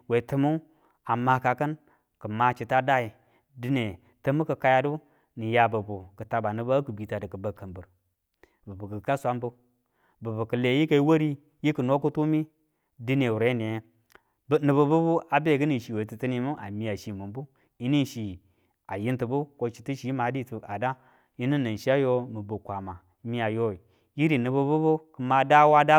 we timu a makakin kima chita dai dine timi ki kayadu ni ya bibu ki taba ni bu muya ki bita du ki bauy kambir, bibu ki kau swambu, bibu ki le yikai wari yi kino kitumi dine wuremiye, nibu bibu a be kini chi we titinitimu a miya chimin bu, yinu chi yintibu ko chitu chi maditu a da nang chiya yo mu bi kwama miya yoi nibu bibu kima dawa